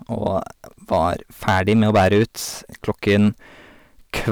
Og var ferdig med å bære ut klokken